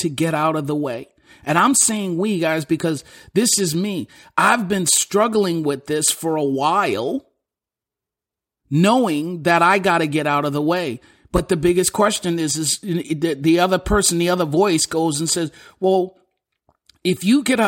to get out of the way? And I'm saying we, guys, because this is me. I've been struggling with this for a while, knowing that I got to get out of the way. But the biggest question is, is the other person, the other voice goes and says, well, if you get